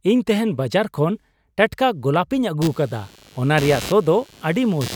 ᱤᱧ ᱛᱮᱦᱮᱧ ᱵᱟᱡᱟᱨ ᱠᱷᱚᱱ ᱴᱟᱴᱠᱟ ᱜᱳᱞᱟᱯᱤᱧ ᱟᱹᱜᱩᱣᱟᱠᱟᱫᱟ ᱾ ᱚᱱᱟ ᱨᱮᱭᱟᱜ ᱥᱚ ᱫᱚ ᱟᱹᱰᱤ ᱢᱚᱡ ᱾